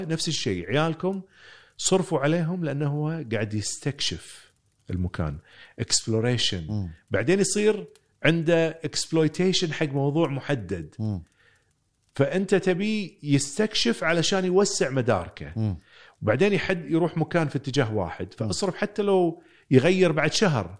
نفس الشيء عيالكم صرفوا عليهم لانه هو قاعد يستكشف المكان اكسبلوريشن بعدين يصير عنده اكسبلويتيشن حق موضوع محدد م. فانت تبي يستكشف علشان يوسع مداركه م. وبعدين يحد يروح مكان في اتجاه واحد فاصرف حتى لو يغير بعد شهر